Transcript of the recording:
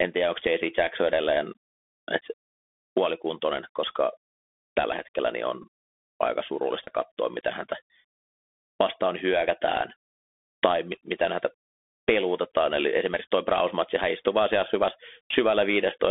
en tiedä, onko JC Jackson edelleen että puolikuntoinen, koska tällä hetkellä niin on aika surullista katsoa, mitä häntä vastaan hyökätään tai mi- miten häntä peluutetaan. Eli esimerkiksi toi Brausmatsi, hän istui vaan siellä syväs, syvällä 15